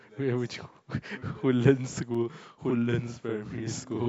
yeah which woodlands school woodlands primary school